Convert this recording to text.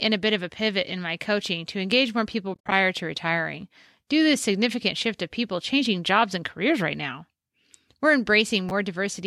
in a bit of a pivot in my coaching to engage more people prior to retiring, due to the significant shift of people changing jobs and careers right now. We're embracing more diversity